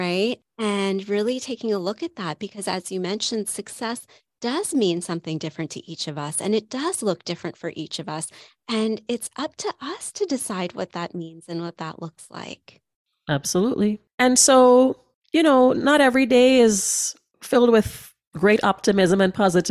right? And really taking a look at that because, as you mentioned, success does mean something different to each of us and it does look different for each of us. And it's up to us to decide what that means and what that looks like. Absolutely. And so, you know, not every day is filled with great optimism and positivity